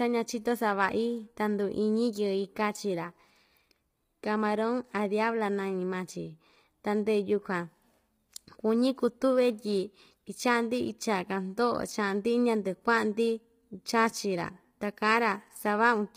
ñachito sava'i ta ndu iñi yɨɨ‑i kachi‑ra camaron a diabla nañi ma‑chi tandɨ'ɨ yukuan kuñi kutu've tyi icha'an‑ndi iin cha'a kahndo'o cha'an‑ndi indya ndɨ'ɨ kua'an‑ndi chachi‑ra ta ka'an‑ra sava'un